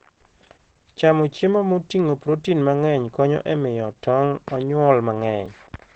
Chamo chiemo moting'o protein mang'eny konyo e miyo tong' onyuol mang'eny.